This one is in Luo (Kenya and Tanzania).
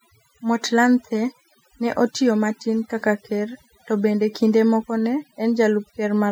Motlanthe ne otiyo matin kaka ker to bende kinde moko ne en jalup ker mar